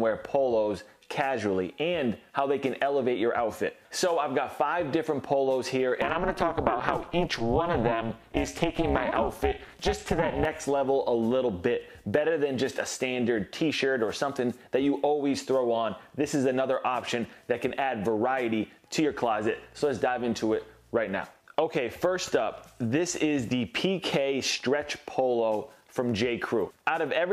wear polos casually and how they can elevate your outfit. So I've got five different polos here and I'm gonna talk about how each one of them is taking my outfit just to that next level a little bit, better than just a standard t-shirt or something that you always throw on. This is another option that can add variety to your closet. So let's dive into it right now. Okay, first up, this is the Piqué Stretch Polo from J. Crew. Out of